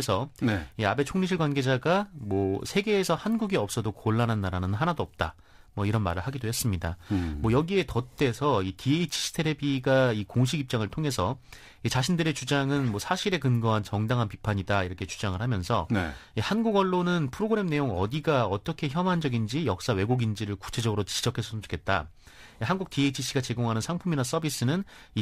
해서 네. 이 아베 총리실 관계자가 뭐 세계에서 한국이 없어도 곤란한 나라는 하나도 없다. 뭐 이런 말을 하기도 했습니다. 음. 뭐 여기에 덧대서 이 DH 테레비가 이 공식 입장을 통해서 이 자신들의 주장은 뭐 사실에 근거한 정당한 비판이다 이렇게 주장을 하면서 네. 이 한국 언론은 프로그램 내용 어디가 어떻게 혐한적인지 역사 왜곡인지를 구체적으로 지적했으면 좋겠다. 한국 DHC가 제공하는 상품이나 서비스는 이